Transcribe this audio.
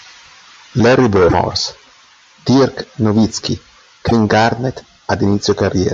Larry Bird, Morse, Dirk Nowitzki, Kevin Garnett ad inizio carriera.